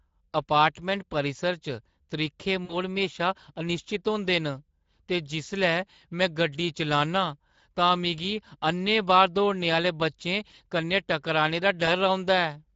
Apartment परिसर च त्रिक्खे मोड़ म्हेशा अनिश्चत होंदे न ते जिसलै में गड्डी चलान्नां तां मिगी अ'न्नैबाह् दौड़ने आह्‌ले बच्चें कन्नै टकराने दा डर रौंह्‌दा ऐ।